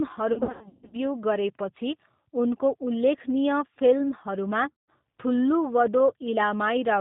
फिल्महरूमा डेब्यू गरेपछि उनको उल्लेखनीय फिल्महरूमा थुल्लुवधो इलामाई र